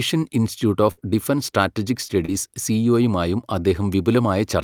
institute of defence strategic studies സിഇഒയുമായും അദ്ദേഹം വിപുലമായ